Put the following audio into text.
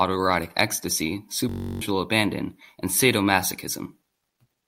autoerotic ecstasy, super-sensual abandon, and sadomasochism.